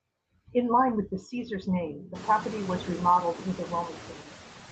In line with the Caesars name, the property was remodeled with a Roman theme.